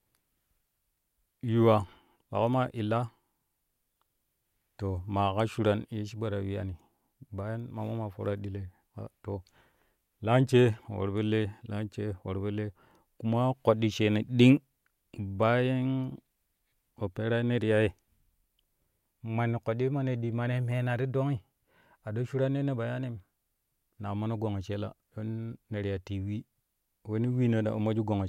yuwa maƙo maa illaa to ma ka shuran ye shiɓo ta yuyyani bayan mama maa foraa ɗiloi ta laan she war po tee loan she wa po lee kuma koɗɗi sheeno ɗing bayan opera yeno ti yai manni koɗɗi mane ɗii mane menan ti ɗongi a ɗo shuran yeno po yaanim na ammono gongo sheela don ne ti ya tii wee woni weeno ta ammoju gongo